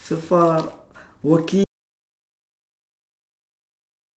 so far working